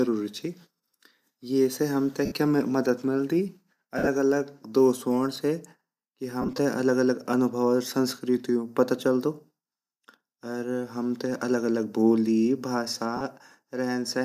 ज़रूरी ची येसे हमते क्या मदद मिलदी अलग-अलग दोस्त बॉन्ड से अलग-अलग अनुभव अर संस्कृतयु पता चल्दु अर हमते अलग-अलग बोली भाषा अर रहनसहन